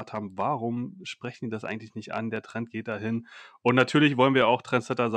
haben, warum sprechen die das eigentlich nicht an? Der Trend geht dahin. Und natürlich wollen wir auch Trendsetter